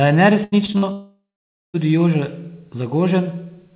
Da je neresnično, tudi Jože Zagožen,